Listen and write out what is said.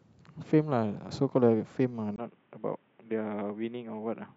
fame lah so called the fame lah not about their winning or what ah